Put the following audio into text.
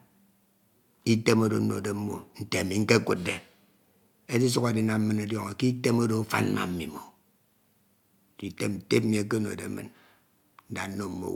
item oro nnode mmo nte ami nkokudde esisuk edinam min ndiono kutem oro afan ma mmimo. kitem nte mmi okonode min nda nno mmowu